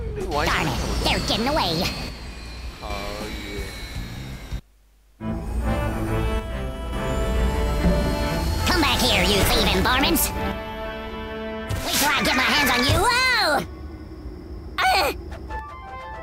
Why Darn it, they're getting away. Uh. here, you thieving varmints! Wait till I get my hands on you! Whoa! Uh.